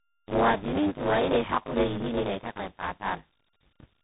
Muwaadiniintu waa inay xaq u leeyihiin inay ka qaybqaataan.